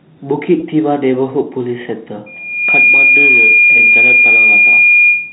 Bukit Timah Neighbourhood Police Centre Katmandu Road and Jalan Tanah Rata